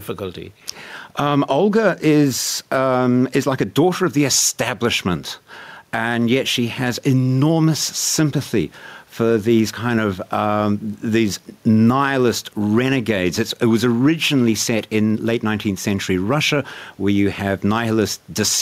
difficulty? Um, Olga is um, is like a daughter of the establishment, and yet she has enormous sympathy for these kind of um, these nihilist renegades. It's, it was originally set in late 19th century Russia, where you have nihilist